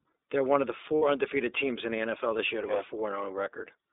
They're one of the four undefeated teams in the NFL this year to yeah. a 4 0 record.